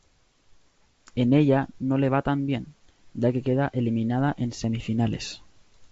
En ella no le va tan bien, ya que queda eliminada en semifinales.